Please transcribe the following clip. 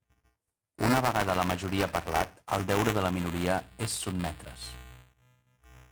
Una vegada la majoria ha parlat, el deure de la minoria és sotmetre's.